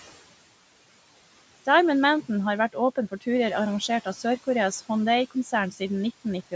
Diamond Mountain har vært åpen for turer arrangert av Sør-Koreas Hyundai-konsern siden 1998.